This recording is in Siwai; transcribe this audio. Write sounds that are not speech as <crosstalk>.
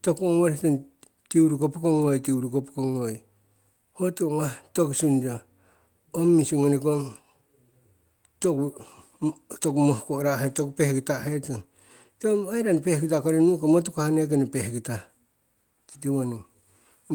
Toku owoning, tiuruko pokong ngoi, tiuruko pokong ngoi, ho tiwo gawah tokisungya, ong misi ngonikong toku <hesitation> toku mohko'o ra'ahe, toku pehkita'a hetong. Tiko ong ailani pehkita kori nu'ukong, motukah nekoni pehkita, tiwoning,